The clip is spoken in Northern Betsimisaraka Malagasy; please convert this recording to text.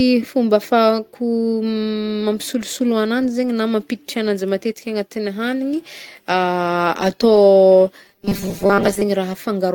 fômba ahafahako mampisolosolo agnanjy zegny na mampiditry agnanjy matetiky agnaty hagnigny, atô ivovoagna zegny raha afangaro